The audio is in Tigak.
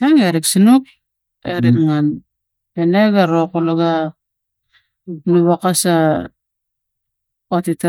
ang erik sinuk e rik ngan e ga ro kulu ga iwokasa oti ta